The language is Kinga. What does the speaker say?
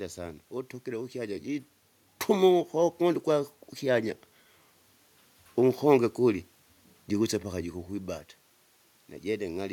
sana. Utukire ukyaja ji- tumu ukokundi kwe kukyana, unkonge kuli, jukwese mpaka jikukwibata, najene ng'ali